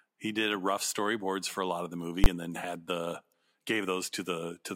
he did a rough storyboards for a lot of the movie, and then had the gave those to the to